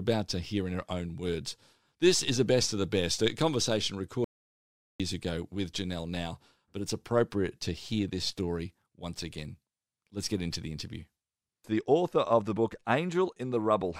about to hear in her own words. This is a best of the best, a conversation recorded years ago with Genelle now, but it's appropriate to hear this story once again. Let's get into the interview the author of the book Angel in the Rubble